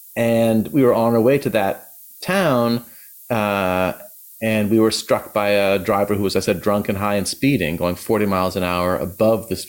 and we were on our way to that town. Uh, and we were struck by a driver who was, I said, drunk and high and speeding, going 40 miles an hour above the,